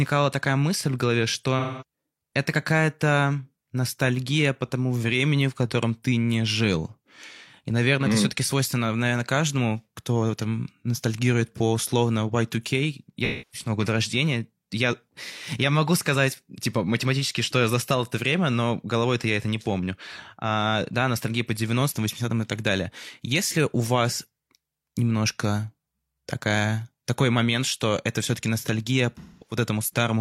возникала такая мысль в голове, что это какая-то ностальгия по тому времени, в котором ты не жил. И, наверное, mm. это все-таки свойственно, наверное, каждому, кто там ностальгирует по условно Y2K. Я года рождения, я, я могу сказать, типа, математически, что я застал это время, но головой-то я это не помню. А, да, ностальгия по 90-м, 80-м и так далее. Если у вас немножко такая, такой момент, что это все-таки ностальгия по вот этому старому